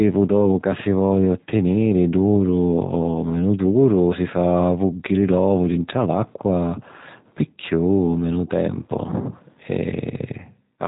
tipu d'ovu ca si voli ottiniri, duru o menu duru, si fa vùgghiri l'ovu dintra l'acqua pi chiù o menu tempu. e